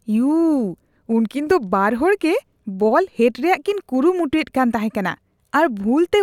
U ! ᱩᱝᱠᱤᱱ ᱫᱚ ᱵᱟᱨ ᱦᱚᱲᱜᱮ ᱵᱚᱞ ᱦᱮᱰ ᱨᱮᱭᱟᱜ ᱠᱤᱱ ᱠᱩᱨᱩᱢᱩᱴᱩᱭᱮᱫ ᱠᱟᱱ ᱛᱟᱦᱮᱠᱟᱱᱟ ᱟᱨ ᱵᱷᱩᱞᱛᱮ